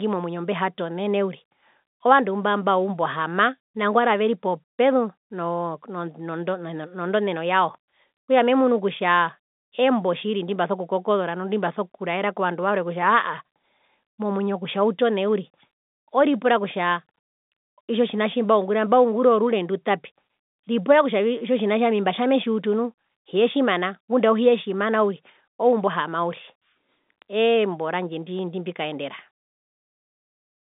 momwinyo mbehatonene uririovandu mba mbaumba ohama nangwari averi popezu no no noku nondoneno yao okutja memunu kutjaa embo ndimbaso kukokosora nu ndimbaso kuraera kovandu varwe kutja aahaa momwinyo kutja utone uriri oripura kutjaa itjo tjina tjimbaungura mbaungura orure ripura kutjavii itjo tjina tjo ami mbatja metjiutu heetjimana ngunda auhiyetjimana uriri oumbu ohama uriri eembo randje ndimbikaendera.